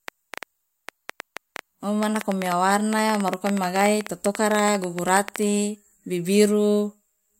Ngom mane nako mia warna maruka mi magae itotokara gugurati bibiru